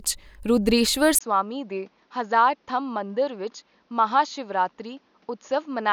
ਵਿੱਚ ਰੁਦ੍ਰੇਸ਼ਵਰ ਸਵਾਮੀ ਦੇ ਹਜ਼ਾਰ ਥੰਮ੍ਹ ਮੰਦਰ ਵਿੱਚ ਮਹਾਂ-ਸ਼ਿਵਰਾਤਰੀ ਉਤਸਵ ਮਨਾਇਆ